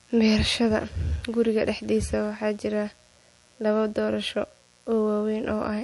beerashada guriga dhexdiisa waxaa jira laba doorasho oo waaweyn oo ah